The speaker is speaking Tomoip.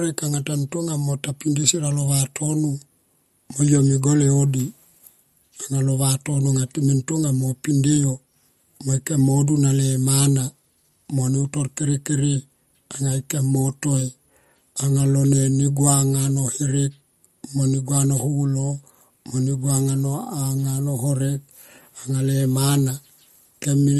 horek anga tan tonga mo ta pinde sier alo vatono mo yo me gole odi anga lo vatono mo yo me gole odi anga lo vatona anga ti me tonga mo pinde yo mo dun ale mana mo utor kere kere anga ikem mo toi anga lo ne gua no herek mone gua no holo mone gua anga no horek anga le mana ikem